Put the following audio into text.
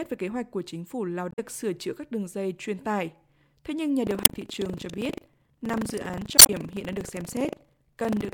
nhất với kế hoạch của chính phủ lao việc sửa chữa các đường dây truyền tải. Thế nhưng nhà điều thị trường cho biết, năm dự án trọng điểm hiện đã được xem xét, cần được